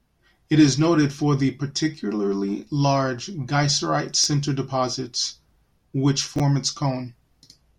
It is noted for the particularly large geyserite sinter deposits, which form its cone.